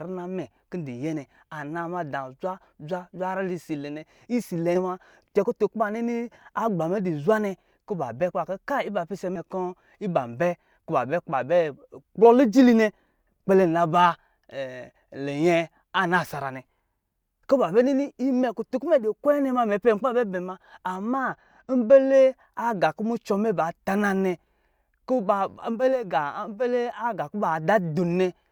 mɛ kɔndi nyɛnɛ ana mada zwa zwa zwa har isa ilɛ nɛ isi lɛnɛ ma kɛkutunkɔ ba nini agbla mɛ adɔ zwa kɔ ba bɛ kɔbak kayi iba dɔ pisɛ kɔ ba bɛ kplɔ lijili nɛ kpɛlɛ naba linyɛ anasara nɛ kɔ babɛ nini imɛ kutun kɔ ndu kwɛ nɛ ma imɛ pɛnkɔ babɛ bɛn ma ama mbɛlɛ aga kɔ mucɔ mɛ ba tanan nɛ mbɛcɛ aga kɔ ba da dɔnnɛ.